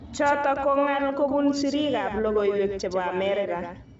Chotok ko ngal kobun sirik ab lokoiwek chebo Amerika.